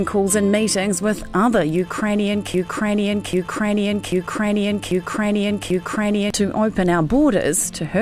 calls and meetings with other Ukrainian to open our borders to her